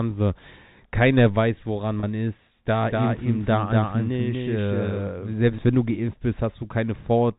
ganze, keiner weiß, woran man ist, da impfen, da impfen nicht. Äh, selbst wenn du geimpft bist, hast du keine Vorteile,